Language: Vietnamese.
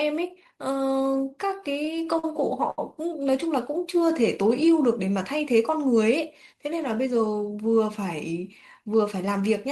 em ấy, ờ, các cái công cụ họ cũng nói chung là cũng chưa thể tối ưu được để mà thay thế con người ấy. Thế nên là bây giờ vừa phải vừa phải làm việc nhá,